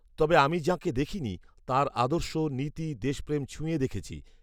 তবে আমি যাঁকে দেখিনি, তাঁর আদর্শ, নীতি, দেশপ্রেম ছু্ঁয়ে দেখেছি